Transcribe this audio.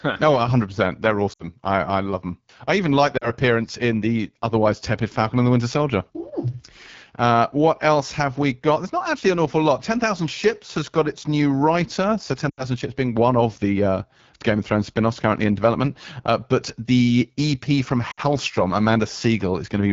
no, 100%. They're awesome. I, I love them. I even like their appearance in the otherwise tepid Falcon and the Winter Soldier. Uh, what else have we got? There's not actually an awful lot. 10,000 Ships has got its new writer. So, 10,000 Ships being one of the uh, Game of Thrones spin offs currently in development. Uh, but the EP from Helstrom, Amanda Segel, is going to be